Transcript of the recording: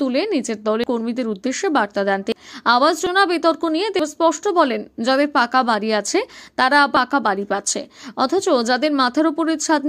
তুলে নিজের দলের কর্মীদের উদ্দেশ্যে বার্তা দেন আবাস যোজনা বিতর্ক নিয়ে স্পষ্ট বলেন যাদের পাকা বাড়ি আছে তারা আবার পাকা বাড়ি পাচ্ছে অথচ যাদের মাথার উপরে ছাদ